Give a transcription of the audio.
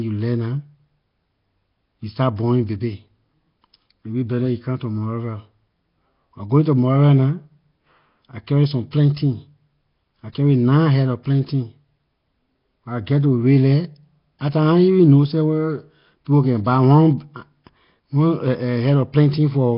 you like nah you start borning baby aay will be better you come to monrovia buh going to monrovia nah I carry some plantain I carry nine head lor plantain I geh to redlight dah time ahn even know seh whether people can buy one head lor plantain for